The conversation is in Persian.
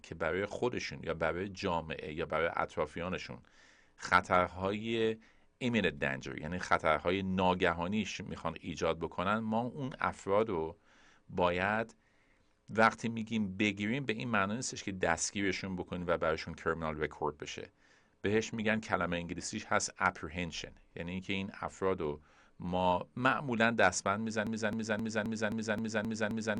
که برای خودشون یا برای جامعه یا برای اطرافیانشون خطرهای ایمیل دنجر یعنی خطرهای ناگهانیش میخوان ایجاد بکنن ما اون افراد رو باید وقتی میگیم بگیریم به این معنا نیستش که دستگیرشون بکنیم و براشون کرمینال رکورد بشه بهش میگن کلمه انگلیسیش هست apprehension یعنی اینکه این افراد رو ما معمولا دستبند میزنیم امنیت